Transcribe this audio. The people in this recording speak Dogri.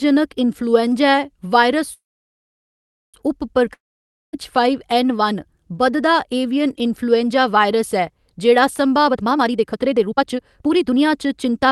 रोगजनक इन्फ्लूएंजा ए वायरस उपप्रकार ऐच्च फाईव ऐन्न वन बधदा एवियन इन्फ्लूएंजा वायरस ऐ जेह्‌‌ड़ा संभावत महामारी दे खतरे दे रूपा च पूरी दुनिया च चिंता